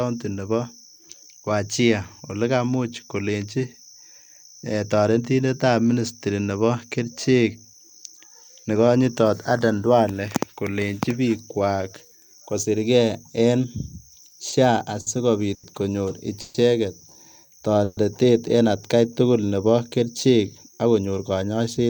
county nebo Wajia olekamuch kolenji toretindetab Ministry nebo kerichek nekonyitot Aden Duale kolenji bikwak kosirke en SHA asikobit konyor icheket toretet en atkai tugul nebo kerichek akonyor kanyaiset